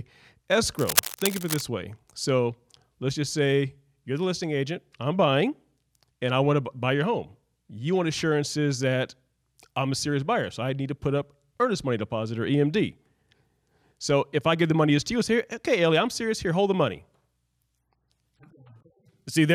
escrow. Think of it this way. So let's just say you're the listing agent. I'm buying, and I want to buy your home. You want assurances that I'm a serious buyer, so I need to put up earnest money deposit or EMD. So if I give the money to you, it's here. Okay, Ellie, I'm serious here. Hold the money. See,